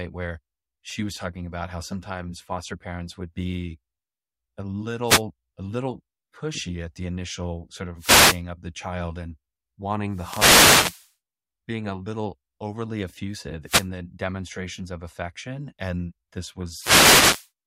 where she was talking about how sometimes foster parents would be a little a little pushy at the initial sort of greeting of the child and wanting the hugs and being a little overly effusive in the demonstrations of affection and this was